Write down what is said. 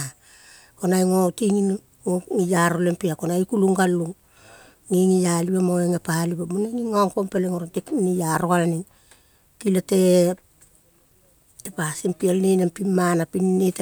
Ko nange ngo tingi ngo ngeiaro lempea ko nae kulong galong nge ngeialive moe ngepalive moneng nging ngang kong peleng oro te neiaro gal neng. Kile te pasin piel ne neng pim mana ping nete,